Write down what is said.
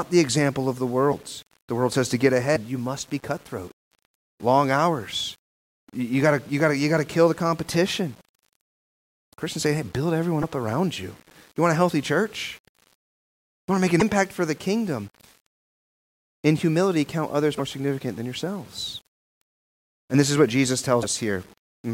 the example of the world. The world says to get ahead, you must be cutthroat. Long hours. You got to you got to you got to kill the competition. Christians say, "Hey, build everyone up around you. You want a healthy church? You want to make an impact for the kingdom. In humility, count others more significant than yourselves." And this is what Jesus tells us here in